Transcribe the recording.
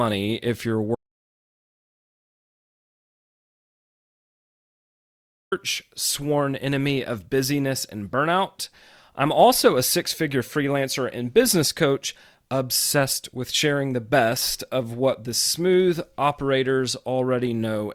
money if you're working Church, sworn enemy of busyness and burnout. I'm also a six figure freelancer and business coach obsessed with sharing the best of what the smooth operators already know